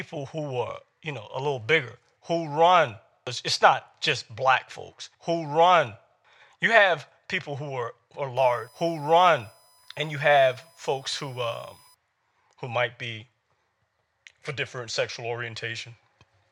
people who are, you know, a little bigger who run. It's not just black folks who run. You have people who are, are large who run, and you have folks who um, who might be for different sexual orientation